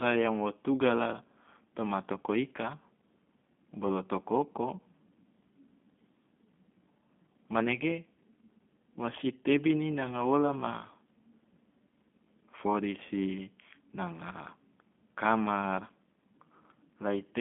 yang wo tugala toma toko ika bolo toko oko manege wa si tebini nanga wola ma forisi, nanga kamar, la i